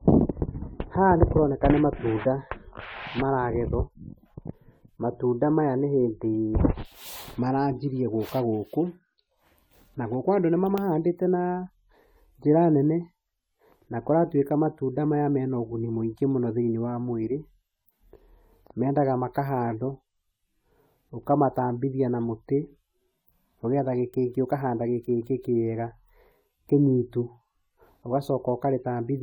Haha nĩ kũroneka nĩ matunda maragethwo, matunda maya nĩ hĩndĩ maranjirie gũka gũkũ, na gũkũ andũ nĩ mamahandĩte na njĩra nene, na kũratuĩka matunda maya mena ũguni mũingĩ mũno thĩinĩ wa mwĩrĩ, mendaga makahandwo, ũkamatambithia na mũtĩ, ũgeetha gĩkĩngĩ ũkahanda gĩkĩngĩ kĩega kĩnyitu, ũgacoka ũkarĩtambithia